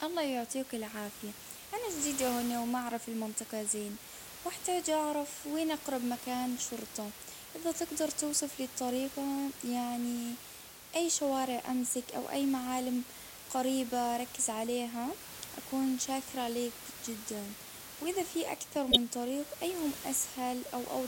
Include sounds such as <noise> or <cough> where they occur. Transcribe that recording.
الله يعطيك العافية انا جديدة هونى ومعرف المنطقة زين محتاجة اعرف وين اقرب مكان شرطة اذا تجدر توصف لي الطريق <hesitation> يعني اي شوارع امسك او اي معالم قريبة ركز عليها اكون شاكرة ليك جدا واذا في اكثر من طريق ايهم اسهل او